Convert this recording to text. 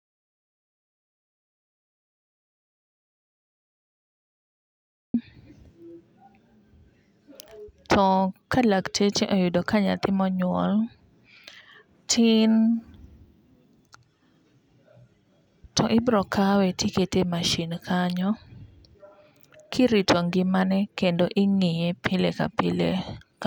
to ka lakteche oyudo ka nyathi monyuol tin to ibiro kawe tikete e mashin kanyo kirito ngimane kendo ing'iye pile ka pile